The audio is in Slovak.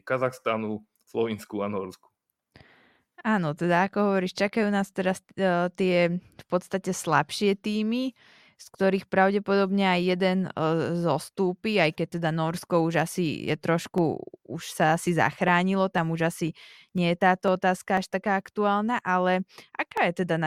Kazachstanu, Slovinsku a Norsku. Áno, teda ako hovoríš, čakajú nás teraz uh, tie v podstate slabšie týmy, z ktorých pravdepodobne aj jeden uh, zostúpi, aj keď teda Norsko už asi je trošku už sa asi zachránilo, tam už asi nie je táto otázka až taká aktuálna, ale aká je teda